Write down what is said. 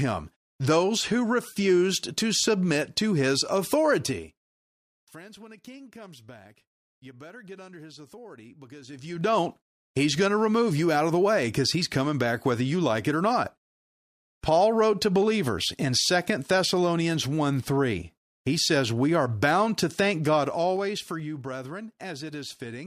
him, those who refused to submit to his authority. Friends, when a king comes back, you better get under his authority because if you don't, He's going to remove you out of the way because he's coming back whether you like it or not. Paul wrote to believers in 2 Thessalonians 1 3. He says, We are bound to thank God always for you, brethren, as it is fitting,